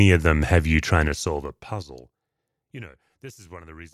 of them have you trying to solve a puzzle. You know, this is one of the reasons